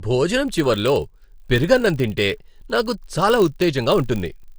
భోజనం చివర్లో పెరుగన్నం తింటే నాకు చాలా ఉత్తేజంగా ఉంటుంది.